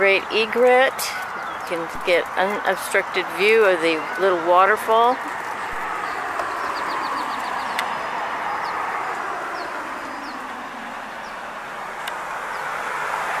great egret. You can get unobstructed view of the little waterfall